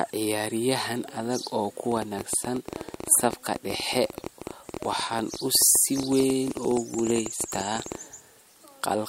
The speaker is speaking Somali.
ciyaaryahan adag oo ku wanaagsan safka dhexe, waxaana uu si weyn ugu guuleystaa